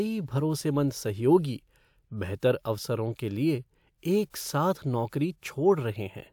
कई भरोसेमंद सहयोगी बेहतर अवसरों के लिए एक साथ नौकरी छोड़ रहे हैं।